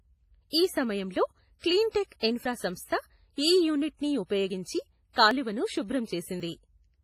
ఈ సమయంలో Cleantech Infra సంస్థ ఈ యూనిట్ను ఉపయోగించి కాలువను శుభ్రం చేసింది.